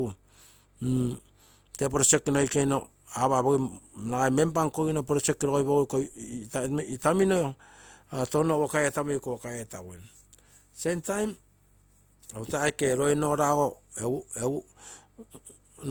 nagai member nkogino project noikeno rogoipogigu iko itamino, touno waku etamoi iko waka etagui, sametime ee law and order goo nno